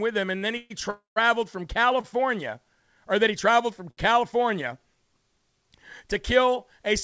with him, and then he traveled from California, or that he traveled from California to kill a